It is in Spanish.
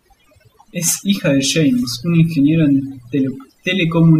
Es hija de James, un ingeniero en